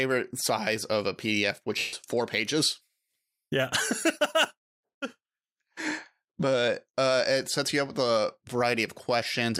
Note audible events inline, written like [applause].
favorite size of a PDF, which is four pages. Yeah. [laughs] but uh, it sets you up with a variety of questions.